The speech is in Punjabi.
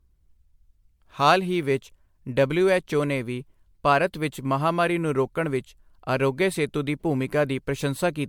ਹਾਲ ਹੀ ਵਿੱਚ, ਡਬਲਿਊਐੱਚਓ ਨੇ ਵੀ ਭਾਰਤ ਵਿੱਚ ਮਹਾਮਾਰੀ ਨੂੰ ਰੋਕਣ ਵਿੱਚ ਆਰੋਗਯ ਸੇਤੂ ਦੀ ਭੂਮਿਕਾ ਦੀ ਪ੍ਰਸ਼ੰਸਾ